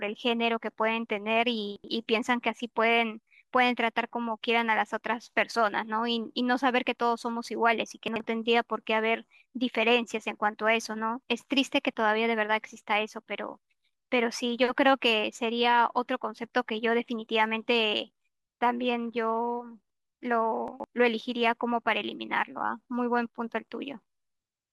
el género que pueden tener y, y piensan que así pueden, pueden tratar como quieran a las otras personas, ¿no? Y, y no saber que todos somos iguales y que no tendría por qué haber diferencias en cuanto a eso, ¿no? Es triste que todavía de verdad exista eso, pero, pero sí, yo creo que sería otro concepto que yo definitivamente también yo lo, lo elegiría como para eliminarlo, ¿ah? Muy buen punto el tuyo.